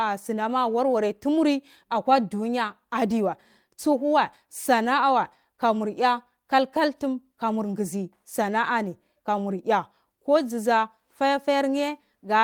waa sunan a warware tumui akwa dunyo adiwai tsohu wai tsano a wai kamurya kalkal tum kamur nguzi soana ani kamur ya ko dzu dzo fayayerar nheh ye ga